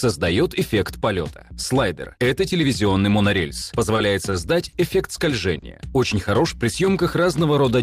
создает эффект полета. Слайдер – это телевизионный монорельс, позволяет создать эффект скольжения. Очень хорош при съемках разного рода